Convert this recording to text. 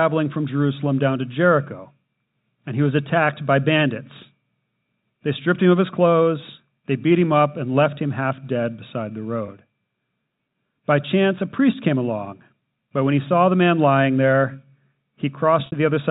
traveling from Jerusalem down to Jericho, and he was attacked by bandits. They stripped him of his clothes, they beat him up, and left him half dead beside the road. By chance, a priest came along, but when he saw the man lying there, he crossed to the other side